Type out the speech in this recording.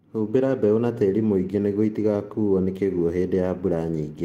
Humbĩra mbeũ na tĩri mũingĩ nĩguo itigakuo nĩ kĩguo hĩndĩ ya mbura nyingĩ